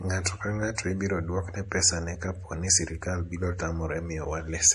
ng'ato ka ng'ato ibiro dwokne pesane kapo ni sirikal biro tamore miyowa lesen